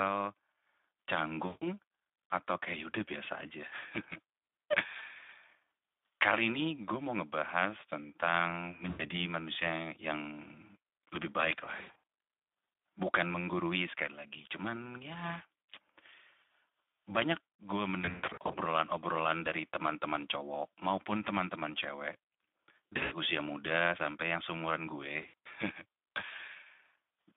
canggung atau kayak udah biasa aja? Kali ini gue mau ngebahas tentang menjadi manusia yang lebih baik lah ya. Bukan menggurui sekali lagi, cuman ya banyak gue mendengar obrolan-obrolan dari teman-teman cowok maupun teman-teman cewek dari usia muda sampai yang seumuran gue